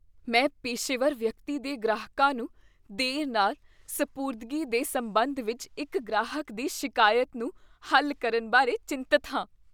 ਮੈਂ ਪੇਸ਼ੇਵਰ ਵਿਅਕਤੀ ਦੇ ਗ੍ਰਾਹਕਾਂ ਨੂੰ ਦੇਰ ਨਾਲ ਸਪੁਰਦਗੀ ਦੇ ਸਬੰਧ ਵਿੱਚ ਇੱਕ ਗ੍ਰਾਹਕ ਦੀ ਸ਼ਿਕਾਇਤ ਨੂੰ ਹੱਲ ਕਰਨ ਬਾਰੇ ਚਿੰਤਤ ਹਾਂ।